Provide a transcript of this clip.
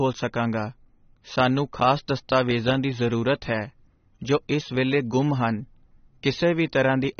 ਖੋਲ੍ਹ ਸਕਾਂਗਾ। ਸਾਨੂੰ ਖਾਸ ਦਸਤਾਵੇਜ਼ਾਂ ਦੀ ਜ਼ਰੂਰਤ ਹੈ ਜੋ ਇਸ ਵੇਲੇ ਗੁੰਮ ਹਨ। ਕਿਸੇ ਵੀ ਤਰ੍ਹਾਂ ਦੀ